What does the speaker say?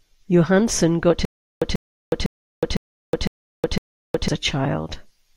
Johansen got his a child.